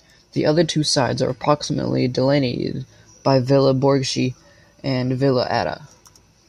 The other two sides are approximately delineated by Villa Borghese and Villa Ada.